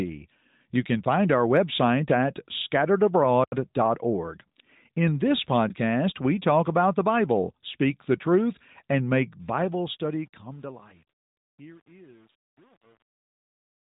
You can find our website at scatteredabroad.org. In this podcast, we talk about the Bible, speak the truth, and make Bible study come to life. Here is your host, Joshua